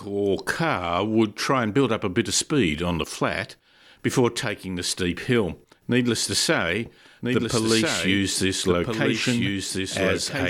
or car would try and build up a bit of speed on the flat before taking the steep hill. Needless to say, the police used this location as